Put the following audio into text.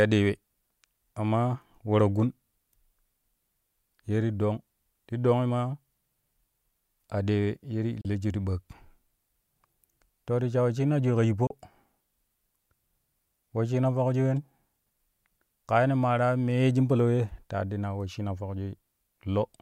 aɗewe amma we-ta-gun ye ti dong ti dongi maa adewe ye ti illoju ti ɓaak to ti sha wesshinajui ka yippo wesshina fokjui wen, ka yene maaraa mee ye shin palau ye ti aɗɗina wesshina fokjui lo